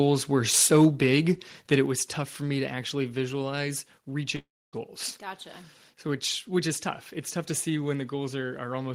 goals were so big that it was tough for me to actually visualize reaching goals. Gotcha. So which which is tough. It's tough to see when the goals are, are almost